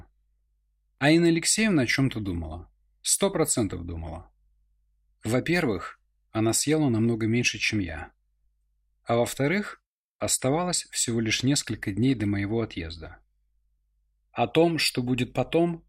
А Инна Алексеевна о чем-то думала. Сто процентов думала. Во-первых, она съела намного меньше, чем я. А во-вторых, оставалось всего лишь несколько дней до моего отъезда. О том, что будет потом,